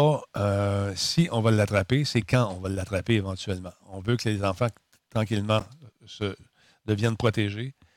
pas euh, si on va l'attraper, c'est quand on va l'attraper éventuellement. On veut que les enfants, tranquillement, euh, se deviennent protégés